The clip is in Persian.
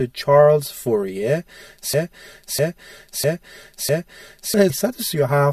چارلز فوریه 1837